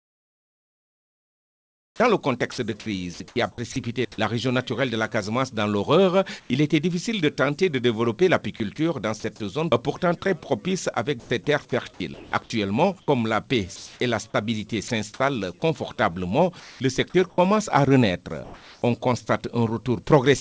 Dans le contexte de crise qui a précipité la région naturelle de la Casamance dans l'horreur, il était difficile de tenter de développer l'apiculture dans cette zone euh, pourtant très propice avec ses terres fertiles. Actuellement, comme la paix et la stabilité s'installent confortablement, le secteur commence à renaître. On constate un retour progressif